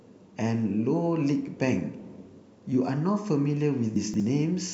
and Loh Lik Peng you are not familiar with these names